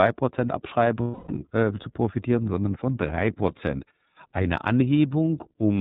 2% Abschreibung äh, zu profitieren, sondern von 3%. Eine Anhebung um